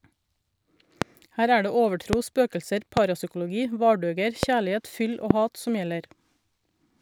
Her er det overtro, spøkelser, parapsykologi, vardøger, kjærlighet, fyll og hat som gjelder.